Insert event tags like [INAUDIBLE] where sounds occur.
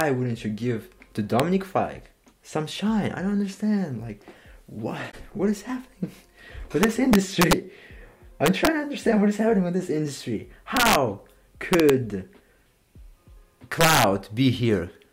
wouldn't you give to Dominic Fike some shine? I don't understand. Like, what? What is happening [LAUGHS] with this industry? I'm trying to understand what is happening with this industry. How could Clout be here?